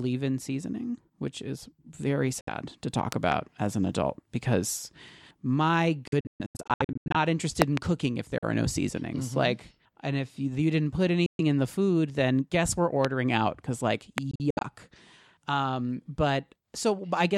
believe in seasoning, which is very sad to talk about as an adult because my goodness, I'm not interested in cooking if there are no seasonings. Mm-hmm. Like, and if you, you, didn't put anything in the food, then guess we're ordering out because, like, yuck. Um, but so I guess